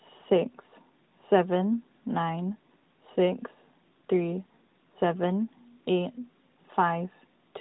six seven nine six three seven eight five